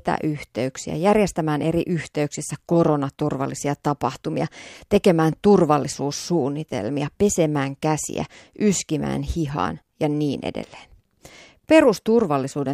etäyhteyksiä, järjestämään eri yhteyksissä koronaturvallisia tapahtumia, tekemään turvallisuussuunnitelmia, pesemään käsiä, yskimään hihaan ja niin edelleen. Perusturvallisuuden